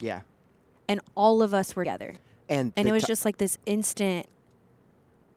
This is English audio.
Yeah. And all of us were together. And and it was t- just like this instant